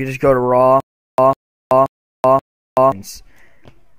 just go to raw, points,